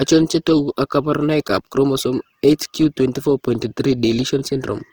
Achon chetogu ak kaborunoik ab chromosome 8q24.3 deletion syndrome